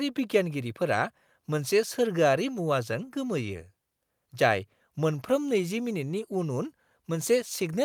बिगियानगिरिफोरा मोनसे सोरगोआरि मुवाजों गोमोयो, जाय मोनफ्रोम 20 मिनिटनि उन-उन मोनसे सिगनेल